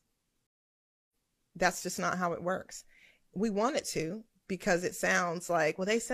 that's just not how it works. We want it to because it sounds like, well, they said